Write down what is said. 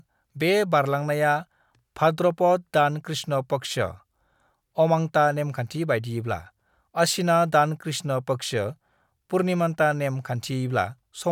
बे बारलांनाया भाद्रपद दान कृष्ण पक्ष (अमांता नेमखान्थि बायदियैब्ला) /अश्वीना दान कृष्ण पक्ष (पूर्णिमानता नेम खानथियैब्ला)